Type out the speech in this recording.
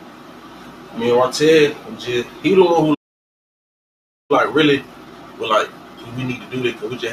me and Martel, just, he the one who like really was like, we need to do this, cause we just